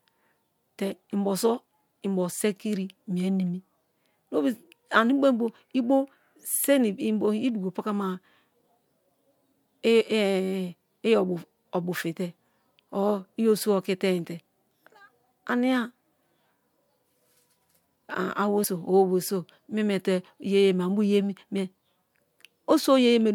te inbo so̠ i̠nbo sekiri mie nimi idugopakama i̠ obu fite or i̠ osibo okiteinte ani̠a aweriso or oweri̠so meme te iyeyeme ani bio ye emi̠, osibo ye̠ye̠me